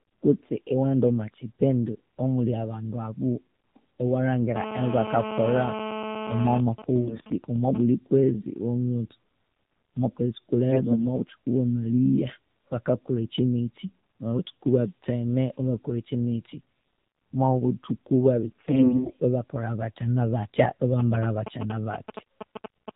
kutse iwaghenda omwakyipindi omuli abandu abu, iwalhangira ebyabakakolha omwamwaka owosi omobuli kwezi iwaminya wuthi mwakwezi kulebe wamabughuthi wamaligha bakabughe ekyinekyi omwabuthuku bwebitseme imwakolha ekyineyi. Omwabuthuku bwebitsibu ibakolha batya nabatya ibambalha batya nabatya